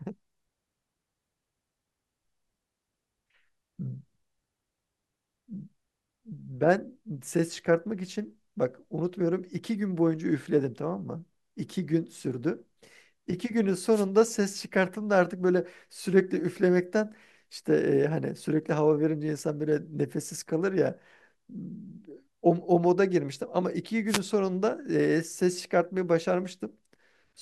Ben ses çıkartmak için bak unutmuyorum iki gün boyunca üfledim tamam mı? İki gün sürdü. İki günün sonunda ses çıkarttım da artık böyle sürekli üflemekten işte e, hani sürekli hava verince insan böyle nefessiz kalır ya o, o moda girmiştim ama iki günün sonunda e, ses çıkartmayı başarmıştım.